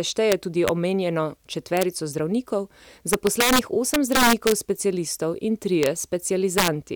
šteje tudi omenjeno četverico zdravnikov, zaposlenih osem zdravnikov specialistov in trije specializanti.